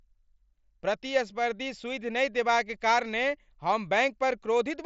प्रतिस्पर्धी सुइद नहि देबाक कारणेँ हम बैँक पर क्रोधित